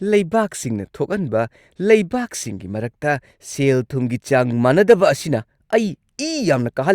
ꯂꯩꯕꯥꯛꯁꯤꯡꯅ ꯊꯣꯛꯍꯟꯕ ꯂꯩꯕꯥꯛꯁꯤꯡꯒꯤ ꯃꯔꯛꯇ ꯁꯦꯜ-ꯊꯨꯝꯒꯤ ꯆꯥꯡ ꯃꯥꯟꯅꯗꯕ ꯑꯁꯤꯅ ꯑꯩ ꯏ ꯌꯥꯝꯅ ꯀꯥꯍꯜꯂꯤ꯫